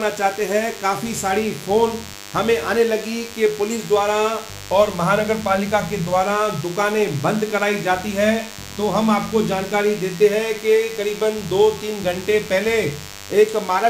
चाहते हैं काफी सारी फोन हमें आने लगी कि पुलिस द्वारा और महानगर पालिका के द्वारा दुकानें बंद कराई जाती है तो हम आपको जानकारी देते हैं कि करीबन दो तीन घंटे पहले एक महाराष्ट्र